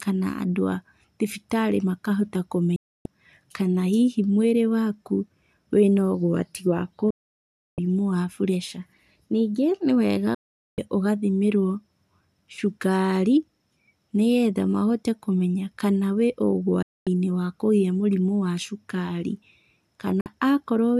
kana andũ a thibitarĩ makahota kũmenya kana hihi mwĩrĩ waku wĩna ũgwati wa mũrimũ ya pressure. Ningĩ, nĩwega ũgathimĩrwo cukari, nĩgetha mahote kũmenya kana wĩ ũgwati-inĩ wa kũgĩa mũrimu wa cukari. Na akorwo